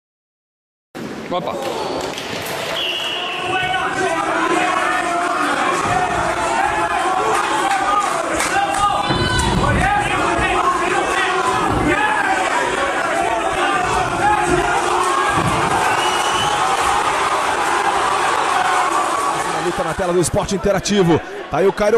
Opa! na tela do esporte interativo. Tá aí o Cairo